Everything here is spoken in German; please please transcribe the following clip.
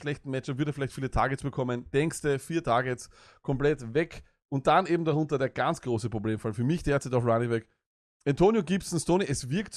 schlechten Matchup würde er vielleicht viele Targets bekommen. Denkste, vier Targets, komplett weg. Und dann eben darunter der ganz große Problemfall für mich derzeit auf Running Back. Antonio Gibson Stoney, es wirkt